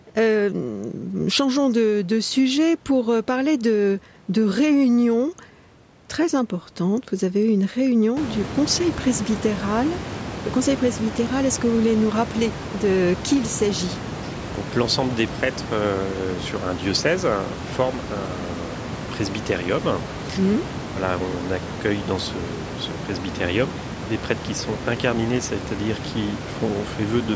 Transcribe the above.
Euh, changeons de, sujet pour parler de, de réunions très importantes. Vous avez eu une réunion du Conseil presbytéral le conseil presbytéral, est-ce que vous voulez nous rappeler de qui il s'agit donc l'ensemble des prêtres euh, sur un diocèse hein, forment un presbytérium. Hmm. Voilà, on accueille dans ce, presbytérium des prêtres qui sont incarninés, c'est-à-dire qui font fait vœu de